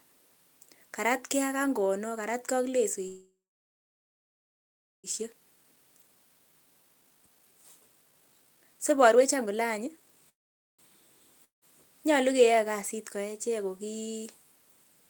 karatkee ak angonok karatkee ak lesoishek, so iborwech any kolee any nyolu keyoe kasit ko echek ko kii